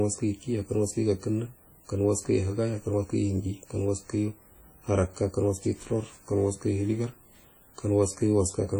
waskə yu kii akan waskyu gakənnə akan wasky higai akan waskyu hinji akan wasky u harokə akan waskiyu tulor akan waskyu waskə akan